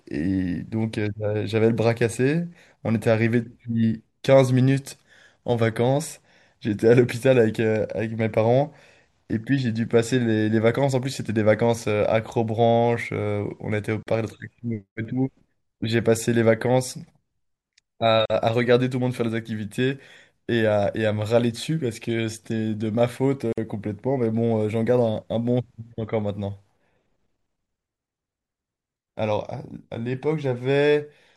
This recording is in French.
et donc euh, j'a- j'avais le bras cassé, on était arrivé depuis 15 minutes en vacances, j'étais à l'hôpital avec, euh, avec mes parents, et puis j'ai dû passer les, les vacances, en plus c'était des vacances euh, accrobranche, euh, on était au parc d'attractions. J'ai passé les vacances à, à regarder tout le monde faire des activités et à, et à me râler dessus parce que c'était de ma faute euh, complètement. Mais bon, euh, j'en garde un, un bon souvenir encore maintenant. Alors, à, à l'époque, j'avais,